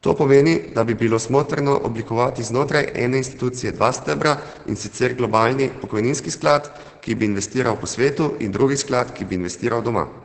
To pomeni, da bi bilo smotrno oblikovati znotraj ene institucije dva stebra, in sicer globalni pokojninski sklad, ki bi investiral po svetu, in drugi sklad, ki bi investiral doma.